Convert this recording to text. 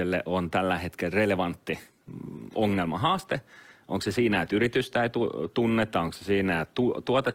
on tällä hetkellä relevantti mm, ongelma, haaste – Onko se siinä, että yritystä ei tunneta, onko se siinä, että tu- tuotetta